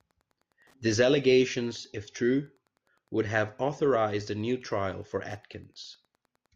These allegations, if true, would have authorized a new trial for Atkins.